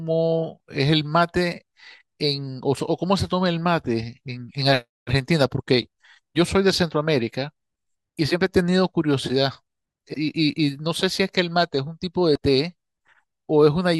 cómo es el mate en, o, so- o cómo se toma el mate en, en Ar- Argentina, porque yo soy de Centroamérica y siempre he tenido curiosidad. Eh, y, y- y no sé si es que el mate es un tipo de té o es una